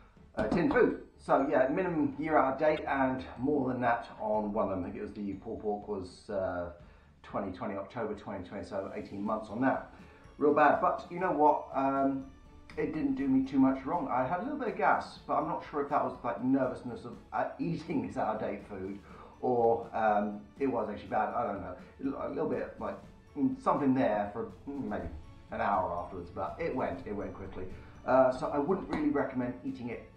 uh, tin food. So yeah, minimum year out date and more than that on one of them. I think it was the pork pork was uh, 2020, October 2020, so 18 months on that. Real bad, but you know what? Um, it didn't do me too much wrong. I had a little bit of gas, but I'm not sure if that was like nervousness of uh, eating this out of date food or um, it was actually bad, I don't know. A little bit like mm, something there for mm, maybe an hour afterwards, but it went, it went quickly. Uh, so I wouldn't really recommend eating it